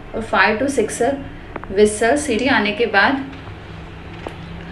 और five to six विस्सल सीटी आने के बाद